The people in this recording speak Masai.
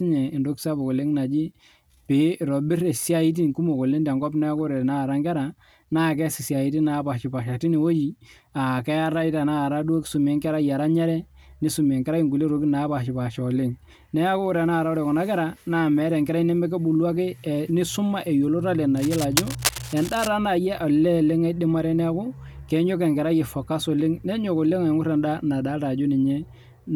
ninye entoki sapuk naaji pee eitobir esiai kumok oleng tee nkop neeku ore Tanaka Nkera naa keas siatin napashipasha teine wueji keetae tenakata kisume enkerai eranyare nisumi kulie tokitin napashipasha oleng neeku ore Kuna kera meeta enkerai nemekebulu ake nisuma eyiolou talent mayiolo Ajo endaa naaji aidim nenyok aifocus oleng endaa